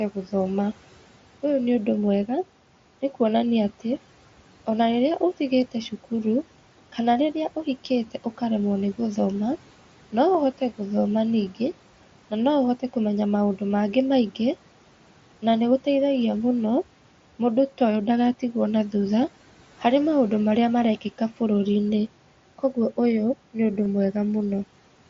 gũthoma. Ũyũ nĩ ũndũ mwega nĩ kũonania atĩ ona rĩrĩa ũtigĩte cukuru kana rĩrĩa ũhikĩte ũkaremwo nĩ gũthoma, no ũhote gũthoma ningĩ na no ũhote kũmenya maũndũ mangĩ maingĩ na nĩ gũtethagia mũno mũndũ ta ũyũ ndagatigwo na thutha harĩ maũndũ marĩa marekĩka bũrũri-inĩ, koguo ũyũ nĩ ũndũ mwega mũno.